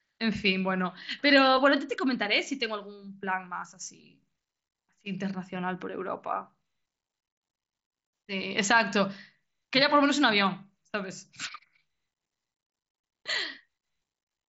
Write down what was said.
En fin, bueno. Pero bueno, yo te comentaré si tengo algún plan más así, así internacional por Europa. Sí, exacto. que ya por lo menos un avión, ¿sabes?